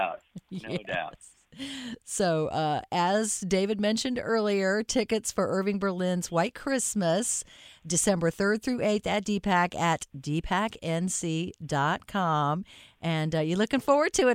No yes. doubt. So, uh, as David mentioned earlier, tickets for Irving Berlin's White Christmas, December 3rd through 8th at DPAC at dpacnc.com. And uh, you looking forward to it,